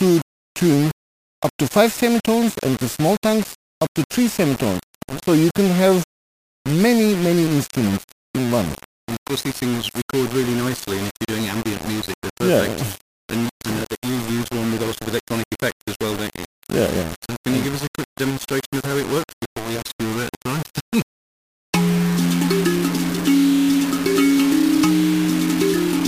to tune up to five semitones, and the small tanks up to three semitones. Mm. So you can have many, many instruments in one. Yeah. And of course, these things record really nicely, and if you're doing ambient music, they're perfect. Yeah. And I know that you use one with a lot of electronic effects as well, don't you? Yeah, yeah. So, can you give us a quick demonstration of how it works before we ask you about the price?